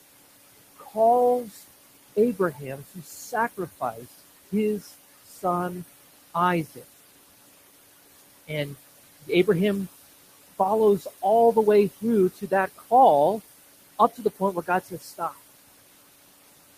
calls Abraham to sacrifice his son Isaac. And Abraham follows all the way through to that call up to the point where God says, Stop.